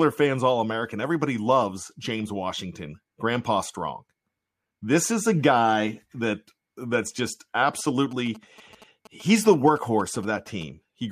fan's All American. Everybody loves James Washington, Grandpa Strong. This is a guy that that's just absolutely he's the workhorse of that team. He